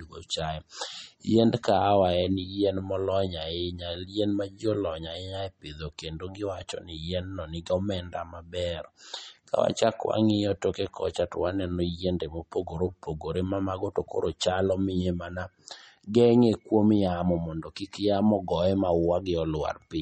chae. Yiend kahawa en yien molony ahinya yien maji olony ahinya e pidho kendo giwacho ni yien no nigi omenda maber. Ka wachako wang'iyo toke kocha to waneno yiende mopogore opogore ma mago to koro chalo miye mana geng'e kuom yamo mondo kik yamo goye mauwagi oluar piny.